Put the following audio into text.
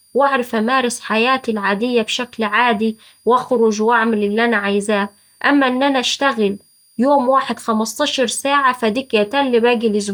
وأعرف أمارس حياتي العادية بشكل عادي وأخرج وأعمل اللي أنا عايزاه. أما إن أنا أشتغل يوم واحد خمستاشر ساعة، فده قتلي باقي